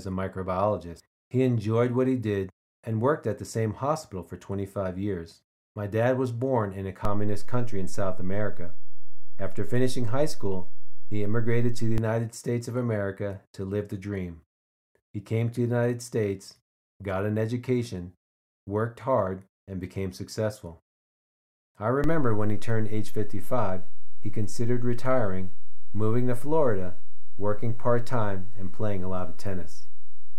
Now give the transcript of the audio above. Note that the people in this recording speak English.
a microbiologist. He enjoyed what he did and worked at the same hospital for 25 years. My dad was born in a communist country in South America. After finishing high school, he immigrated to the United States of America to live the dream. He came to the United States, got an education, worked hard, and became successful. I remember when he turned age 55, he considered retiring, moving to Florida, working part time, and playing a lot of tennis.